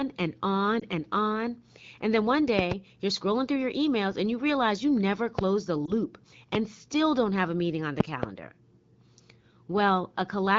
and on and on. And then one day, you're scrolling through your emails and you realize you never closed the loop and still don't have a meeting on the calendar. Well, a